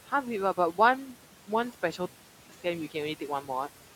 !huh! wait but but one one special sem you can only take one mod